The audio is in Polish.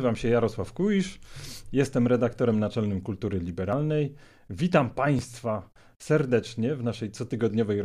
się Jarosław Kuisz, jestem redaktorem naczelnym Kultury Liberalnej. Witam Państwa serdecznie w naszej cotygodniowej